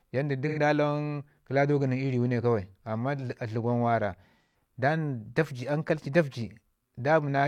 jandu duk da lawan kəlado gə nin i riwu ne. Amman dləkwan mi ankai ci dauji nda bi na